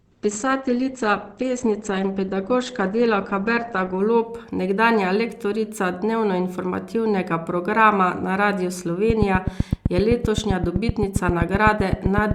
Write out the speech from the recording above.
Pisateljica, pesnica in pedagoška delavka Berta Golob, nekdanja lektorica dnevnoinformativnega programa na Radiu Slovenija, je letošnja dobitnica nagrade